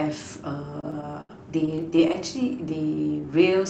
have a they they actually they reel